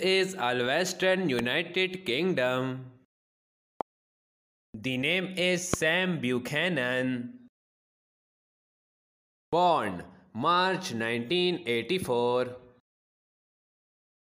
is Alvaston, United Kingdom. The name is Sam Buchanan. Born March 1984.